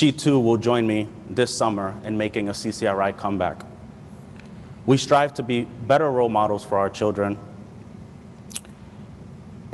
She too will join me this summer in making a CCRI comeback. We strive to be better role models for our children